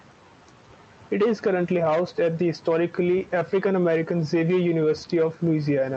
It is currently housed at the historically African-American Xavier University of Louisiana.